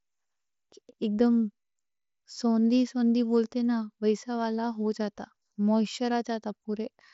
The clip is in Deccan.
اگر سوندھی سوندھی بولتے نا، ویسا والا ہو جاتا، مویسچر آ جاتا پُوری